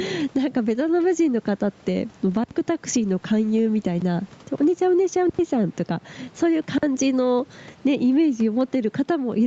んかベトナム人の方ってバイクタクシーの勧誘みたいな「お姉ちゃんお姉ちゃんお姉ちゃん」とかそういう感じの、ね、イメージを持ってる方もい